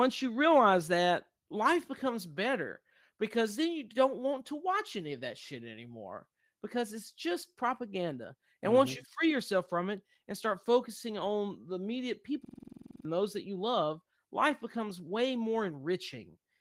once you realize that, life becomes better because then you don't want to watch any of that shit anymore because it's just propaganda. And mm-hmm. once you free yourself from it and start focusing on the immediate people and those that you love, life becomes way more enriching.